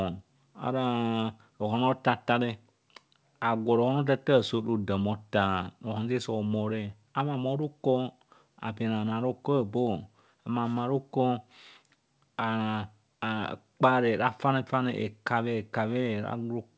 araa rohon a othatha re, agwo rohon a othatha asorodam rotha rohon se sa ohumore a humo ahumo ruko apina bhano a roko aboo, ahumo ahumo ruko akpare rafane hekabhe hekabhe.